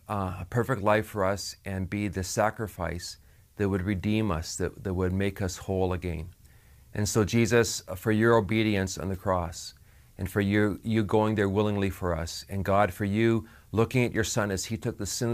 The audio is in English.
uh, a perfect life for us, and be the sacrifice that would redeem us, that, that would make us whole again. And so, Jesus, uh, for your obedience on the cross, and for you, you going there willingly for us, and God, for you looking at your Son as He took the sin